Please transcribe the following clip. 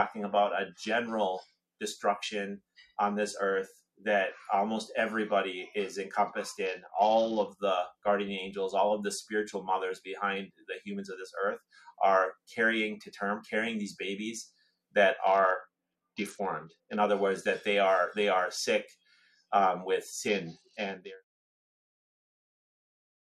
talking about a general destruction on this earth that almost everybody is encompassed in. All of the guardian angels, all of the spiritual mothers behind the humans of this earth are carrying to term, carrying these babies that are deformed. In other words, that they are they are sick um, with sin and they're on a path of destruction. They are not in